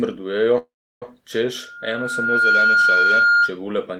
zmrdujejo, češ, eno samo zeleno šavje, čebule pa